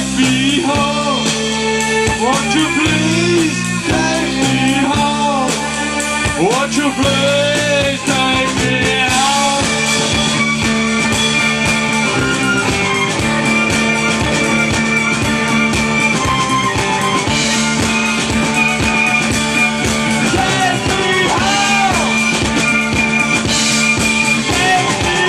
me home? Won't you please take me home? Won't you please?